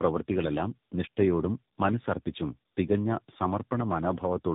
പ്രവർത്തികളെല്ലാം നിഷ്ഠയോടും മനസ്സർപ്പിച്ചും തികഞ്ഞ സമർപ്പണ മനോഭാവത്തോടും